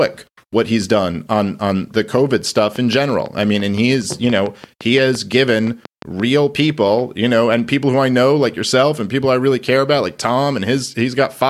what he's done on on the COVID stuff in general. I mean, and he is, you know, he has given real people, you know, and people who I know like yourself and people I really care about like Tom and his he's got